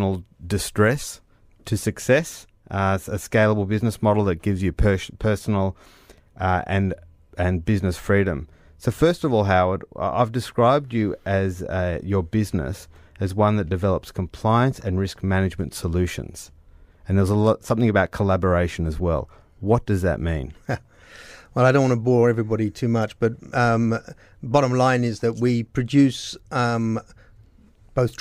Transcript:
distress to success. Uh, a scalable business model that gives you per- personal uh, and and business freedom. So first of all, Howard, I've described you as uh, your business as one that develops compliance and risk management solutions, and there's a lot something about collaboration as well. What does that mean? well, I don't want to bore everybody too much, but um, bottom line is that we produce um, both